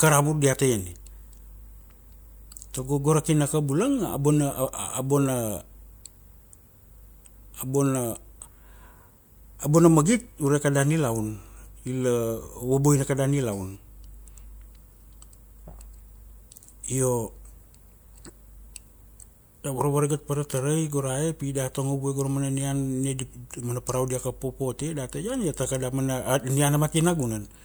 kar ra vudu, diata ian ia, tago go ra kinaka bulang a bona bona bona bona magit ure kada nilaun. ila waboina kada nilaun. io iau warawaragat para tarai go ra e pi diata ngo vue gora mana nian nina amana Parau dia kap wapopot ia, data ian iat takada mana nian mati nagunan